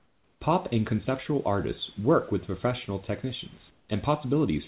Pop and conceptual artists work with professional technicians, and possibilities